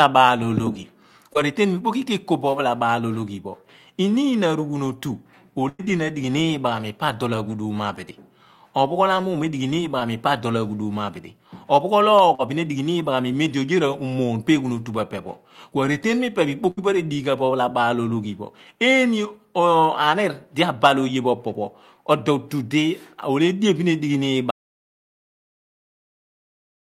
baal ologhi ku areten pho ikpoki ke tue bo ekoh ophala baal ologhi, iniin arughunotu, edien ohle edighi ni iibaghami pa adol aghudum abidi ophughol amuum edighini iibaghami pa adol aghudum mo ab idi ophughol ooghor edighi ni ibaghami mem oye u/ moon siphe eghunotu epe pho ku areten pho epe pho ikpoki ke tue bo ekoh bo ophalabaal ologhi eeni ahnir di abal oye pho opo pho. odo otu di elo ohie bin wdighi ni iibaghami oye